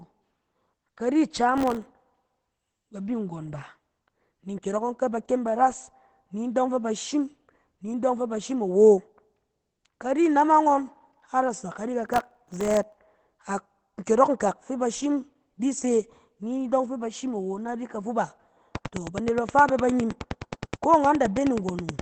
Kari cam ngɔn ba bi nggɔn bà, ni kuri nkyɔrɔk ɔng fɛ ba kyem ba ras, ni idɔng fɛ ba shim, ni idɔng fɛ ba shim awo. Kari namang ngɔn, ka rasak ari kakak zɛɛt, a-nkyɔrɔk nkak fɛ ba shim di se, ni idɔng fɛ ba shim awo nari kafuu bà. Tɔ! Banet bafa bɛ ba nyim, koangan da bɛ ni nggɔn wu,